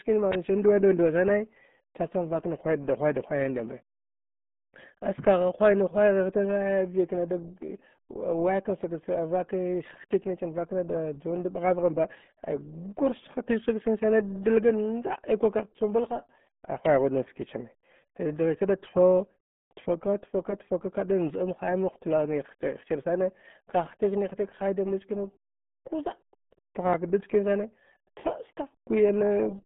skina manan sani nduwe’a nduwea’ sane cha cham vak nada hwai da hwayan da mbe as kagh hwai na hwai fa ay va’ik nda hatik nichan vak nada juwa da ɓghavgha mbe ay gurs ha titk say chkanisani nndalga nda’a ikwa kagh chumbai ha a hwaighu dam fki chane dida dghika da tfu tfuka ftaka tfake ka’a da nja am hai mbe hutalag kagh htik ni titika ka hai da mndi chakani kuza’a pyhak da chanisani tpa’a skagh awi